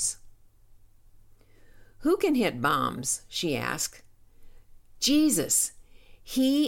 Who can hit bombs? she asked. Jesus. He